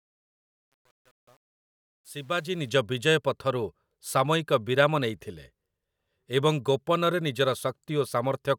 ପଞ୍ଚାବନ ମସିହା ପର୍ଯ୍ୟନ୍ତ ଶିବାଜୀ ନିଜ ବିଜୟ ପଥରୁ ସାମୟିକ ବିରାମ ନେଇଥିଲେ ଏବଂ ଗୋପନରେ ନିଜର ଶକ୍ତି ଓ ସାମର୍ଥ୍ୟକୁ